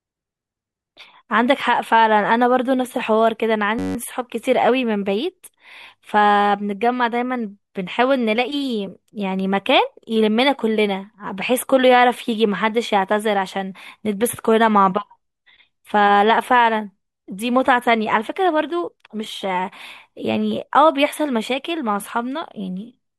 عندك حق فعلا انا برضو نفس الحوار كده انا عندي صحاب كتير قوي من بعيد فبنتجمع دايما بنحاول نلاقي يعني مكان يلمنا كلنا بحيث كله يعرف يجي محدش يعتذر عشان نتبسط كلنا مع فلا فعلا دي متعة تانية على فكرة برضو مش يعني اه بيحصل مشاكل مع اصحابنا يعني